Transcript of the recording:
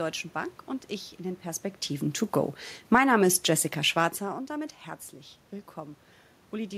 Deutschen Bank und ich in den Perspektiven to go. Mein Name ist Jessica Schwarzer und damit herzlich willkommen. Uli, die